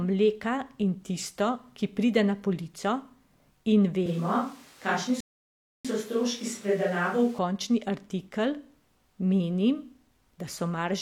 mleka in tisto, ki pride na polico, in vemo, kakšni so stroški s predelavo v končni artikel, menim, da so marže